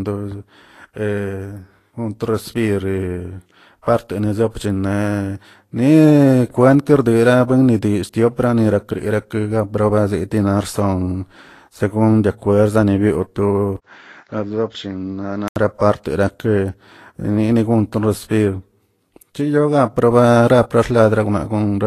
gontro recibir partena dopchennaꞌ ne kwent dordila bendioll dioparnila kregakega bazedinaxt según deacuerzani yoto na dapllinnna nara part tira nine gontoro chilab gonto nara praxladara naꞌ gon